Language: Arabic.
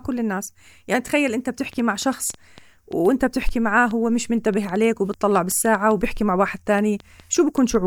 كل الناس يعني تخيل انت بتحكي مع شخص وانت بتحكي معاه هو مش منتبه عليك وبتطلع بالساعه وبيحكي مع واحد تاني شو بكون